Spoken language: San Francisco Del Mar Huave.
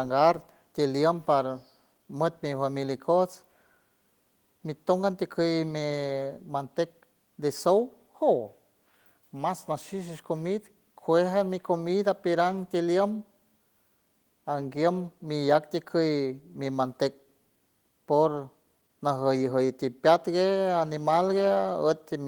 arangar tiliam para mote famil ikots miton anti qui mer mantec de sous joou mas paciens comid cuejan mi comida peran tiliom aranguiam miyac ti ker mi mantec por najgallegalletiguey animal ye mot ti